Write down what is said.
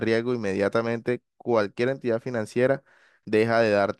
riesgo, inmediatamente cualquier entidad financiera deja de darte